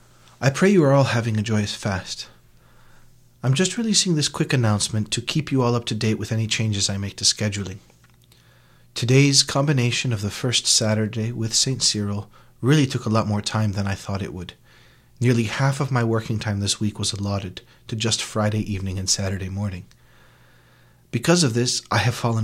I pray you are all having a joyous fast. I'm just releasing this quick announcement to keep you all up to date with any changes I make to scheduling. Today's combination of the first Saturday with St. Cyril really took a lot more time than I thought it would. Nearly half of my working time this week was allotted to just Friday evening and Saturday morning. Because of this, I have fallen